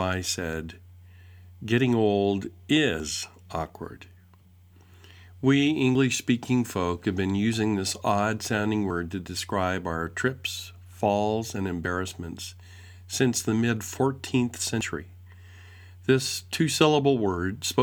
said, Getting old is awkward. We English speaking folk have been using this odd sounding word to describe our trips, falls, and embarrassments since the mid 14th century. This two syllable word,